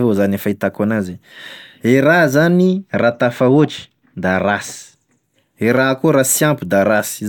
avao zany e fahitako anazy, e raha zany raha tafahôtry da rasy, e raha koa raha sy ampy da rasy